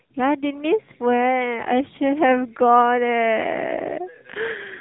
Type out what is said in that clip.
ya Denise went I should have gone eh